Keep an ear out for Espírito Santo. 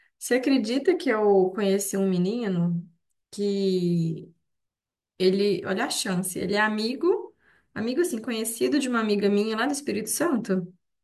Você acredita que eu conheci um menino que ele, olha a chance, ele é amigo, amigo assim, conhecido de uma amiga minha lá do Espírito Santo?